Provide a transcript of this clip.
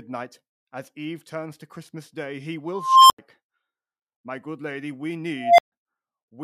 midnight, as Eve turns to Christmas Day, he will strike. My good lady, we need, we